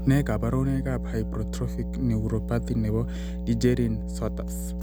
Nee kabarunoikab Hypertrophic neuropathy nebo Dejerine Sottas?